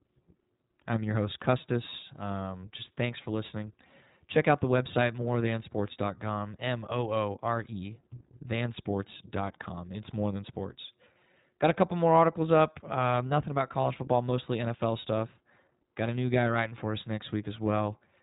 I'm your host, Custis. Um, just thanks for listening. Check out the website, moorethansports.com, M O O R E, thansports.com. It's more than sports. Got a couple more articles up. Uh, nothing about college football, mostly NFL stuff. Got a new guy writing for us next week as well.